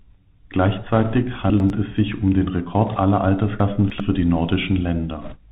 Gleichzeitig handelte es sich um den Rekord aller Altersklassen für die nordischen Länder.